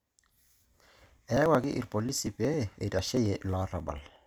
Iyawuaki irolisi pee eitasheyie ilo arabal.